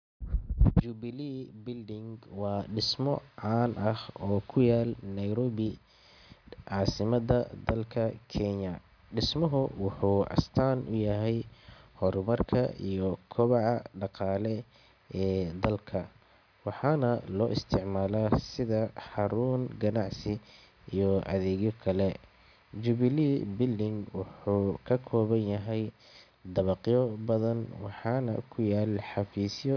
Jubilee Building waa dhismo caan ah oo ku yaal Nairobi, caasimadda dalka Kenya. Dhismuhu wuxuu astaan u yahay horumarka iyo kobaca dhaqaale ee dalka, waxaana loo isticmaalaa sida xarun ganacsi iyo adeegyo kale. Jubilee Building wuxuu ka kooban yahay dabaqyo badan, waxaana ku yaal xafiisyo